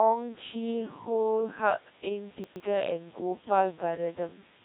Owyang Chi Ho Hak Ean Peter and Gopal Baratham